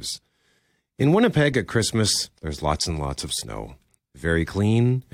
In Winnipeg at Christmas, there's lots and lots of snow very clean